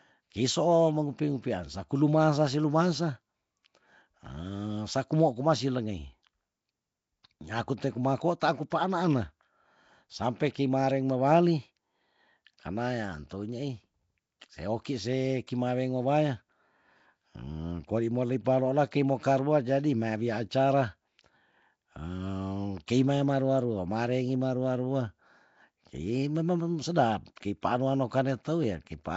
kei soo mengupi ngupian saku luma sasi lumas sakumo kuma si lengei nyaku te kumaa kuo taaku pa ana ana sampe kei mareng mewali karna ya tou nyei se oki se kimaweng meway kori molimpaa nola kei mo karua jadi meawia acar kei mea maarua rua maarengi maarua rua kei mememeng sedap kei paan wano kane teu ya ki paar